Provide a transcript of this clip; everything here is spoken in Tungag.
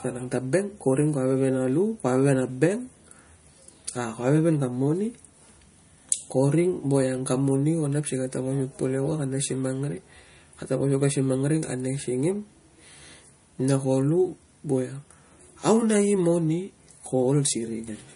vanang ta bank ko aveven kam moni, ko ring veang kam moni ko nap si ka tapasik palek wa are simang ring, ka tapasik simang ring ane singim na ko lu veanag, tauia i moni ko ol siring